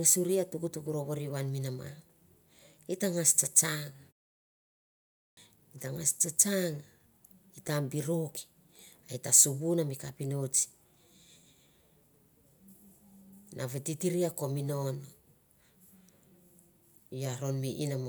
suri tuktuk u rovoviu an mi nama i ta ngas tsatsang ta ngas tsatsang i ta birok i ta suvuna mi kapi notsi na vitiria ko minon i aron mi inamon